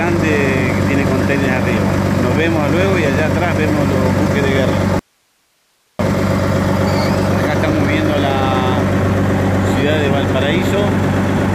grande que tiene contenedores arriba. Nos vemos luego y allá atrás vemos los buques de guerra. chau. Acá estamos viendo